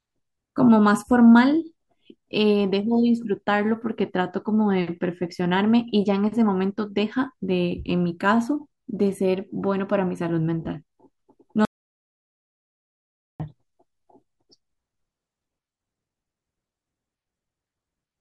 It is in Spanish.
como más formal, eh, dejo de disfrutarlo porque trato como de perfeccionarme y ya en ese momento deja de, en mi caso, de ser bueno para mi salud mental. No